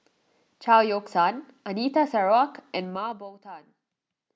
Chao Yoke San Anita Sarawak and Mah Bow Tan